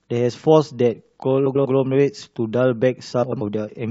that has force that conglomerates to dial back some of their